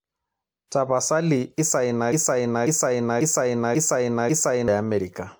tapasali isainaki teamerica